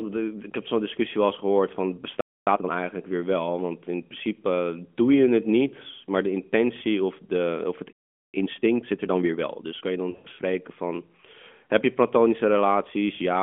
ik heb zo'n discussie wel eens gehoord van bestaat het dan eigenlijk weer wel? Want in principe doe je het niet, maar de intentie of, de, of het instinct zit er dan weer wel. Dus kan je dan echt spreken van, heb je platonische relaties? Ja,